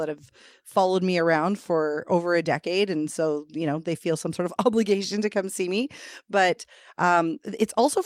that have followed me around for over a decade, and so you know they feel some sort of obligation to come see me. But um, it's also